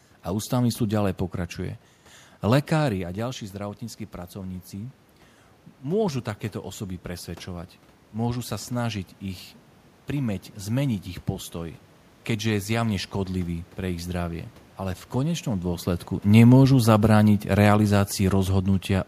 A ústavný súd ďalej pokračuje. Lekári a ďalší zdravotníckí pracovníci môžu takéto osoby presvedčovať. Môžu sa snažiť ich primeť, zmeniť ich postoj – keďže je zjavne škodlivý pre ich zdravie. Ale v konečnom dôsledku nemôžu zabrániť realizácii rozhodnutia